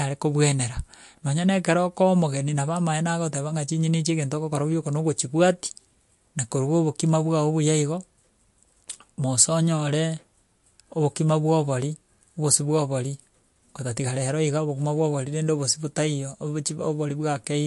chinyare kobwenera. Nonya na ekere okoa omogeni nabo amaene agoteba ng'a chinyeni echi egento ogokora gioka nogochibwatia na koruga obokima bwago buya igo, moreso onyoree obokima bwa obori, obosie bwa obori, kotatiga rero iga obokuma bwa obori rende obosie botaiyo obochi obori bwakeire,